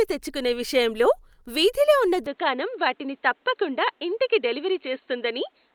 తెచ్చుకునే విషయంలో, వీధిలో ఉన్న దుకాణం వాటిని తప్పకుండా ఇంటికి డెలివరీ చేస్తుందని